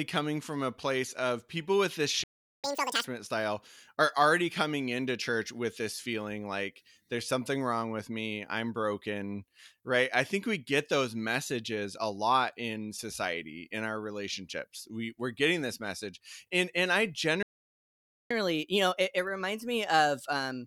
coming from a place of people with this shame filled attachment style are already coming into church with this feeling like there's something wrong with me, I'm broken, right? I think we get those messages a lot in society, in our relationships. We, we're getting this message. And, and I generally, you know, it, it reminds me of, um,